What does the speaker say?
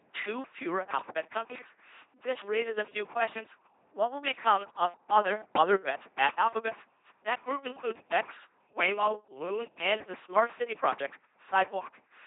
two fewer alphabet companies. This raises a few questions. What will become of other other bets at Alphabet? That group includes X, Waymo, Loon, and the Smart City Project, Sidewalk